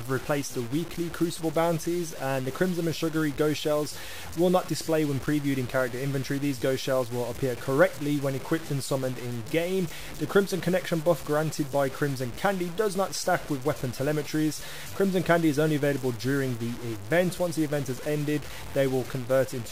have replaced the weekly Crucible bounties and the Crimson and Sugary Ghost Shells will not display when previewed in character inventory. These Ghost Shells will appear correctly when equipped and summoned in game. The Crimson Connection buff granted by Crimson Candy does not stack with weapon telemetries. Crimson Candy is only available during the event. Once the event has ended, they will convert into